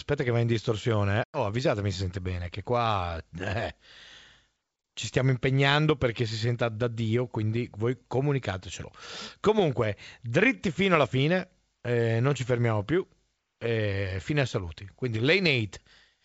Aspetta che va in distorsione. Eh. Oh, avvisatemi se sente bene, che qua... Eh ci stiamo impegnando perché si senta da Dio, quindi voi comunicatecelo. Comunque, dritti fino alla fine, eh, non ci fermiamo più, eh, fine a saluti. Quindi lei Nate,